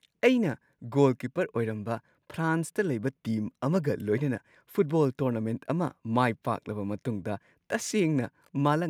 ꯑꯩꯅ ꯒꯣꯜꯀꯤꯄꯔ ꯑꯣꯏꯔꯝꯕ ꯐ꯭ꯔꯥꯟꯁꯇ ꯂꯩꯕ ꯇꯤꯝ ꯑꯃꯒ ꯂꯣꯏꯅꯅ ꯐꯨꯠꯕꯣꯜ ꯇꯣꯔꯅꯥꯃꯦꯟꯠ ꯑꯃ ꯃꯥꯏ ꯄꯥꯛꯂꯕ ꯃꯇꯨꯡꯗ ꯇꯁꯦꯡꯅ ꯃꯥꯂꯪꯗ